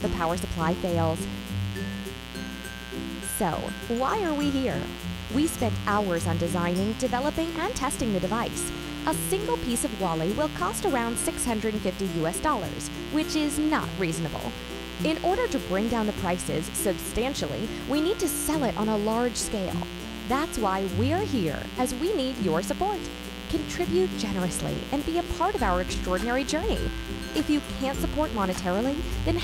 the power supply fails. So, why are we here? We spent hours on designing, developing, and testing the device. A single piece of Walley will cost around 650 US dollars, which is not reasonable. In order to bring down the prices substantially, we need to sell it on a large scale. That's why we're here, as we need your support. Contribute generously and be a part of our extraordinary journey. If you can't support monetarily, then